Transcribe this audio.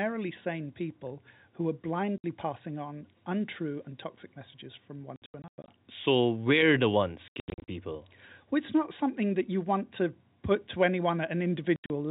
sane people who are blindly passing on untrue and toxic messages from one to another. So we're the ones killing people. Well, it's not something that you want to put to anyone at an individual